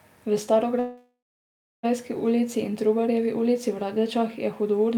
V Starograjski ulici in Trubarjevi ulici v Radečah je hudournik